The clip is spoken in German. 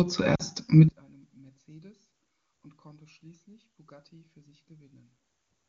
zuerst mit einem Mercedes und konnte schließlich Bugatti für sich gewinnen.